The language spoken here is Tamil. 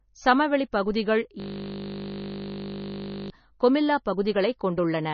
சமவெளிப் பகுதிகள் கொமில்லா பகுதிகளைக் கொண்டுள்ளன.